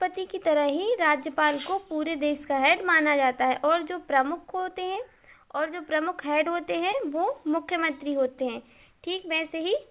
की तरह ही राज्यपाल को पूरे देश का हेड माना जाता है और जो प्रमुख होते हैं और जो प्रमुख हेड होते हैं वो मुख्यमंत्री होते हैं ठीक वैसे ही